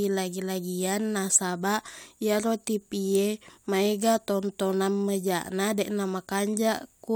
lagi-lagian nasabaq iyero tv e maega tontonan majaqna deqna makanjaq ku